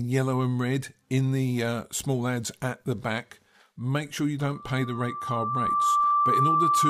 yellow and red in the uh, small ads at the back, make sure you don't pay the rate card rates. But in order